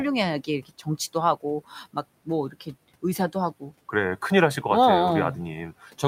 훌륭하게 이렇게 정치도 하고 막 뭐 이렇게 의사도 하고. 그래 큰일 하실 것 같아요 어, 어 우리 아드님.